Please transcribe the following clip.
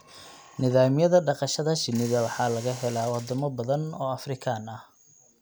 Nidaamyada dhaqashada shinnida waxaa laga helaa wadamo badan oo Afrikaan ah.